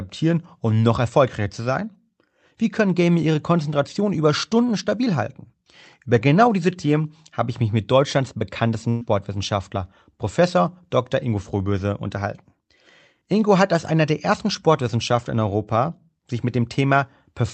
adaptieren, um noch erfolgreicher zu sein? Wie können Gamer ihre Konzentration über Stunden stabil halten? Über genau diese Themen habe ich mich mit Deutschlands bekanntesten Sportwissenschaftler, Professor Dr. Ingo Frohböse, unterhalten. Ingo hat als einer der ersten Sportwissenschaftler in Europa sich mit dem Thema